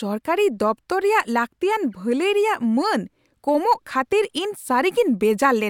ᱥᱚᱨᱠᱟᱨᱤ ᱫᱚᱯᱷᱛᱚᱨ ᱨᱮᱭᱟᱜ ᱞᱟᱹᱠᱛᱤᱭᱟᱱ ᱵᱷᱟᱹᱞᱟᱹᱭ ᱨᱮᱭᱟᱜ ᱢᱟᱹᱱ ᱠᱚᱢᱚᱜ ᱠᱷᱟᱹᱛᱤᱨ ᱤᱧ ᱥᱟᱹᱨᱤᱜᱤᱧ ᱵᱮᱡᱟᱨ ᱞᱮᱱᱟ